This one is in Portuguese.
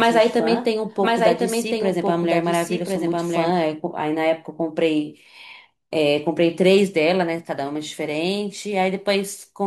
bastante fã. Mas aí também tem um pouco da DC, por exemplo, a Mulher Maravilha, eu sou muito fã. Aí, co- aí na época eu comprei, é, comprei três dela, né? Cada uma é diferente. Aí depois